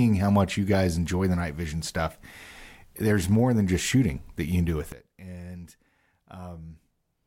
how much you guys enjoy the night vision stuff, there's more than just shooting that you can do with it. And um,